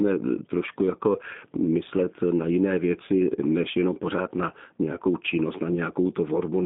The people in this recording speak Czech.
trošku jako myslet na jiné věci, než jenom pořád na nějakou činnost, na nějakou tvorbu,